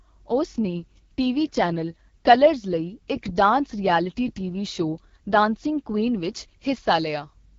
ਉਸ ਨੇ TV channel Colors ਲਈ ਇੱਕ dance reality TV show Dancing Queen ਵਿੱਚ ਹਿੱਸਾ ਲਿਆ।